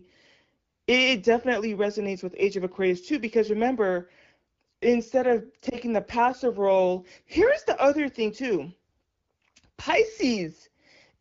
it definitely resonates with Age of Aquarius too because remember, instead of taking the passive role, here's the other thing too. Pisces